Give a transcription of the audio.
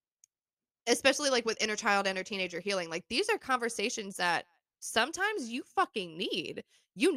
especially like with inner child and teenager healing like these are conversations that sometimes you fucking need you